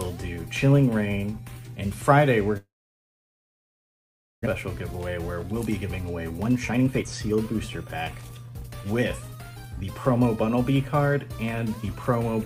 do Chilling Reign. And Friday, we're special giveaway where we'll be giving away one Shining Fate sealed booster pack with the promo Bunnelby card and the promo